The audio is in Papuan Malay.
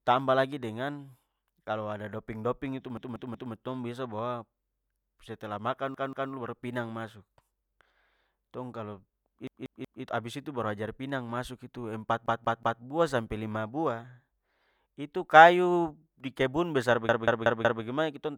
Tambah lagi dengan kalo ada doping-doping itu tong biasa bawa setelah makan baru pinang masuk. Tong kalo habis itu baru ajar pinang masuk itu empat buah sampe lima buah, itu kayu di kebun besar bagemana juga tong